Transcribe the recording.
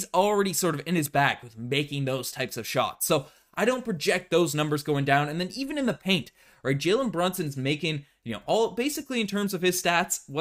already sort of in his bag with making those types of shots. So I don't project those numbers going down. And then even in the paint, right? Jalen Brunson's making, you know, all basically in terms of his stats, what's